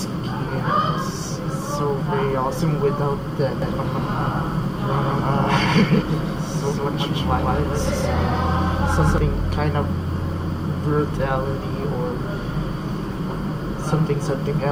game is so very awesome without that um, so much violence something kind of brutality or something something